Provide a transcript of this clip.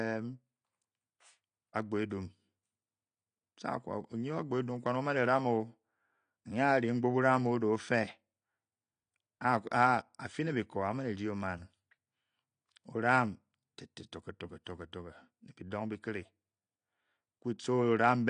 kel Agbor edemi tar neu oye Agbor edem a'r inku omani lain oh! lu eye a lē impleobolong onu o'your feir a'mani de bo mau o tamb te te torbei torbe, torbe, torbe be dong be che ku tee oramb